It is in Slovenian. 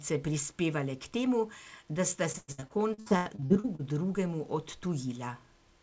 prispevale k temu, da sta se zakonca drug drugemu odtujila.